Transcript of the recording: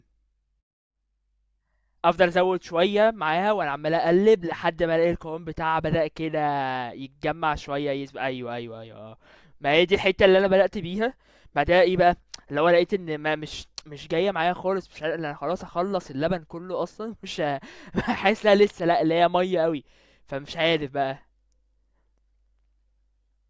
افضل ازود شويه معاها وانا عمال اقلب لحد ما الاقي القوام بتاعها بدا كده يتجمع شويه يز... ايوه ايوه ايوه اه ما هي دي الحته اللي انا بدات بيها بعدها ايه بقى اللي هو لقيت ان ما مش مش جايه معايا خالص مش عارف- انا خلاص هخلص اللبن كله اصلا مش ه- حاسس لا لسه لا اللي هي ميه قوي فمش عارف بقى